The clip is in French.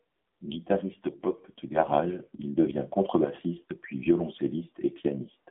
Guitariste pop de garage, il devient contrebassiste puis violoncelliste et pianiste.